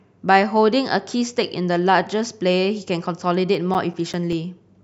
by holding a key stake in the largest player he can consolidate more efficiently